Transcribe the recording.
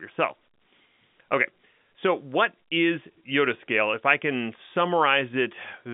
yourself. Okay, so what is Yotascale? If I can summarize it